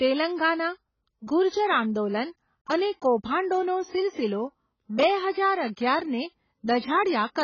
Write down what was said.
તેલંગાના, ગુર્જર આંદોલન અને કૌભાંડોનો સીલસીલો બે હજાર અગિયાર ને દઝાડયા